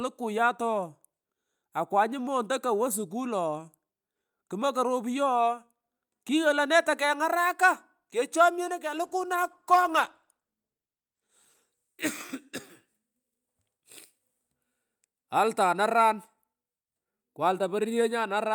lukuyat ooh akwanyi monda kowo sukul ooh kmokoy ropuyo ooh king’oi lone takengaraka kechomnyeno kelukuna akonga krai altan aran kwalta pororyenyan arah